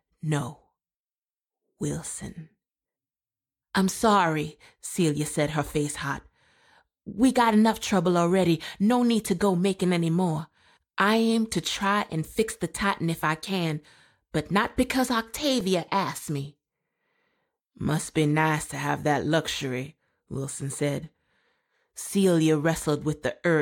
No, Wilson. I'm sorry, Celia said, her face hot. We got enough trouble already. No need to go making any more. I aim to try and fix the Titan if I can, but not because Octavia asked me. Must be nice to have that luxury, Wilson said. Celia wrestled with the urge